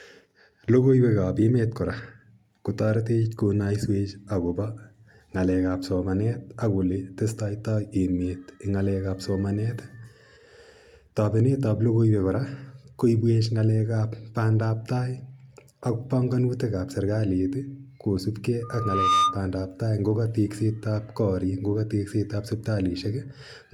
Logoiwek ap emet kora kotaretech konaiseiwech akopa ng'alek ap somanet ak ole testaitai emet eng' ng'alek ap somanet. Tapenet ap lowkora koipwech ng'alek ap pandaptai ak panganutik ap serkalit kosupgei ak ng'alek ap pandaptai ngo ka tekset ap koriik, ngo ka tekset ap siptalishek ,